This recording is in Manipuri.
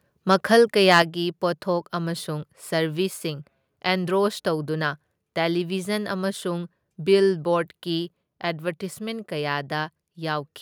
ꯃꯈꯜ ꯀꯌꯥꯒꯤ ꯄꯣꯠꯊꯣꯛ ꯑꯃꯁꯨꯡ ꯁꯔꯕꯤꯁꯁꯤꯡ ꯑꯦꯟꯗꯣꯔꯁ ꯇꯧꯗꯨꯅ ꯇꯦꯂꯤꯚꯤꯖꯟ ꯑꯃꯁꯨꯡ ꯕꯤꯜꯕꯣꯔꯗꯀꯤ ꯑꯦꯗꯚꯔꯇꯤꯁꯃꯦꯟꯠ ꯀꯌꯥꯗ ꯌꯥꯎꯈꯤ꯫